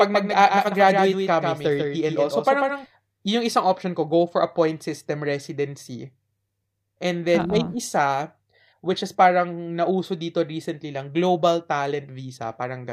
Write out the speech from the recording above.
pag nag uh, naka-graduate ka, may 30 and all. So parang yung isang option ko, go for a point system residency. And then Uh-oh. may isa which is parang nauso dito recently lang, global talent visa, parang